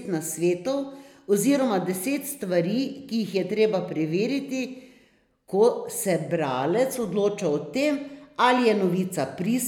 nasvetov oziroma deset stvari, ki jih je treba preveriti, ko se bralec odloča o tem, ali je novica